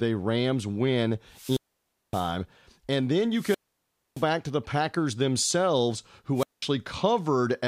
a Rams win And then back to the Packers themselves, who actually covered